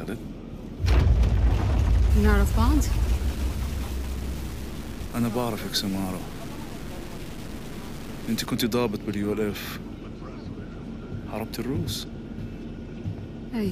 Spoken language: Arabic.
نعرف بعض؟ أنا بعرفك سمارة أنت كنت ضابط باليو اف هربت الروس اي